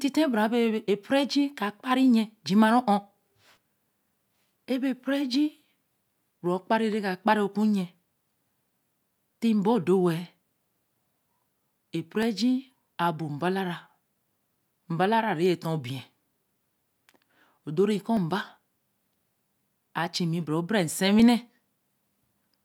tite- n ba ra be eze ru eji ka kpa re nẽẽ jira ru ho e be pore eji ba re kpare, re ka kpa re yen. ti nmba odo we-l e pore ji a bu mba la ra wen tor bi yen. odo re ko mbe a chi mi be re obere sie wi na.